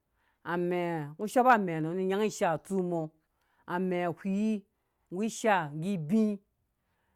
amɛha ngɔ shapa amɛ nu unyai ishaaha tsu mɔ amɛ whii nggu ishaa ngge ibi